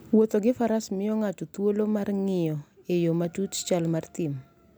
Wuotho gi Faras miyo ng'ato thuolo mar ng'iyo e yo matut chal mar thim.